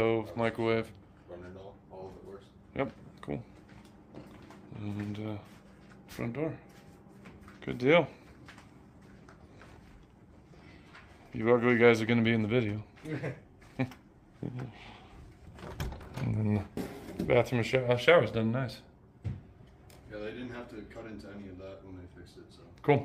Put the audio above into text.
Stove, works. microwave. Running all, all of it works. Yep, cool. And uh, front door. Good deal. You ugly guys are going to be in the video. and then bathroom and sh uh, showers done nice. Yeah, they didn't have to cut into any of that when they fixed it, so. Cool.